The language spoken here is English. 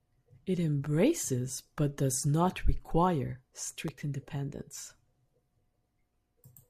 It embraces but does not require strict Independence.